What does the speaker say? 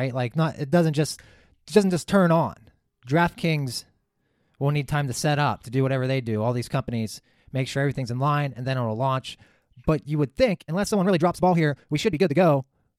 Like, not, it doesn't just, it doesn't just turn on. DraftKings will need time to set up to do whatever they do. All these companies make sure everything's in line and then it'll launch. But you would think, unless someone really drops the ball here, we should be good to go